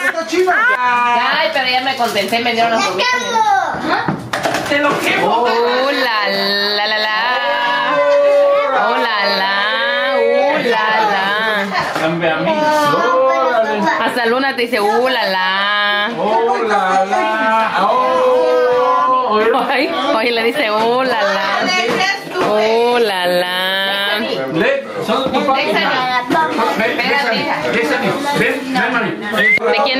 ¡Está chido! Ay, pero ya me contenté, me dieron los gomitas. ¡Te lo quemo! ¡Uh, la, la, la, la! ¡Uh, la, la! ¡Uh, la, la! Hasta Luna te dice, ¡uh, la, la! ¡Uh, la, la! ¡Oh! Hoy, hoy le dice, ¡uh, la, la! ¡Uh, la!